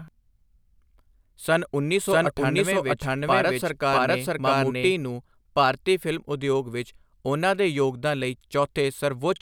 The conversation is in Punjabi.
ਸੰਨ ਉੱਨੀ ਸੌ ਅਠਣਵੇਂ ਵਿੱਚ ਭਾਰਤ ਸਰਕਾਰ ਨੇ ਮਾਮੂਟੀ ਨੂੰ ਭਾਰਤੀ ਫਿਲਮ ਉਦਯੋਗ ਵਿੱਚ ਉਹਨਾਂ ਦੇ ਯੋਗਦਾਨ ਲਈ ਚੌਥੇ ਸਰਵਉੱਚ